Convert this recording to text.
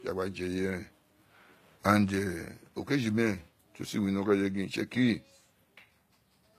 a gba jẹ́ ẹye réèn okeji mi rẹ́n tío si winọ́rọ́n o ka jẹgin itsekírí